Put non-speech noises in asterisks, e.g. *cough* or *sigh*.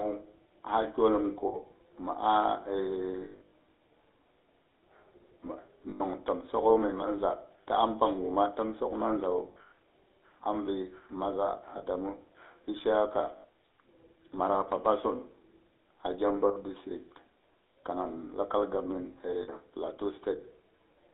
ha kyoollum ko mi a *hesitation* nong tim sokhom mai mang za, ti am pangu tim sok manza wa ambi, maza adamu ishaq, marafa basson a gyambar district kanam local governmen area plateau state